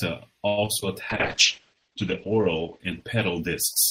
also attach to the oral and pedal discs.